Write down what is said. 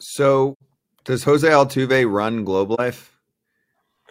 So, does Jose Altuve run Globe Life?